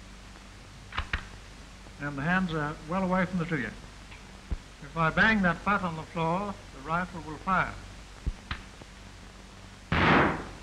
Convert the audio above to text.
and the hands are well away from the trigger. If I bang that butt on the floor, the rifle will fire.